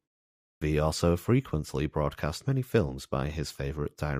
Harvey also frequently broadcast many films by his favorite